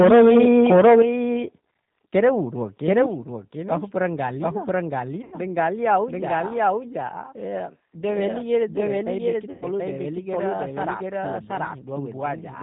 ndadi koro kai kere wuru ake ni pahupra nggali na de nggali auja de weli kair ede re kai weki tolu de weli kaira saratu ede ni dua mbua ja